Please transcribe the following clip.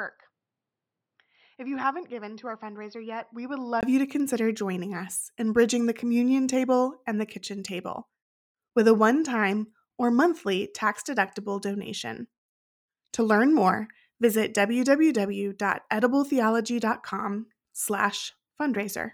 work. If you haven't given to our fundraiser yet, we would love you to consider joining us in bridging the communion table and the kitchen table with a one time or monthly tax deductible donation. To learn more, visit www.edibletheology.com slash fundraiser.